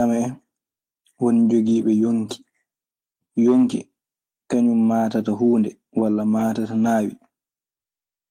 en woni jogiiɓe yonki. Yonki kañun maatatahuunde walla maatata naawi.